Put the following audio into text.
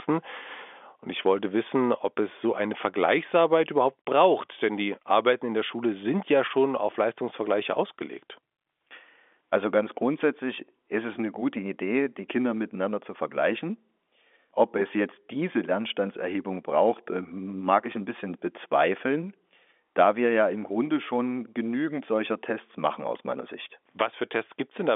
Und ich wollte wissen, ob es so eine Vergleichsarbeit überhaupt braucht, denn die Arbeiten in der Schule sind ja schon auf Leistungsvergleiche ausgelegt. Also ganz grundsätzlich ist es eine gute Idee, die Kinder miteinander zu vergleichen. Ob es jetzt diese Lernstandserhebung braucht, äh, mag ich ein bisschen bezweifeln, da wir ja im Grunde schon genügend solcher Tests machen aus meiner Sicht. Was für Tests gibt es denn da